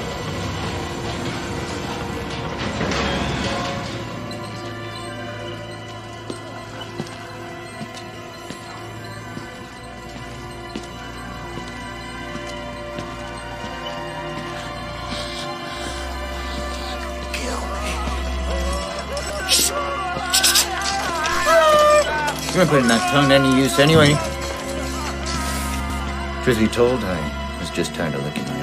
not putting that tongue to any use anyway. Truth be told, I was just tired of looking my